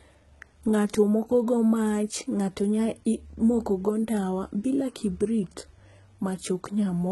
ng'ato moko go mach, ng'ato nya moko go ndawa, bila kibrit ng'ato mach ok nya